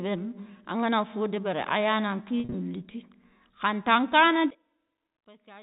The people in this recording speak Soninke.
débérini, angana fo bouré débéri a yana nkilou litini, khanta nkana dé. Paské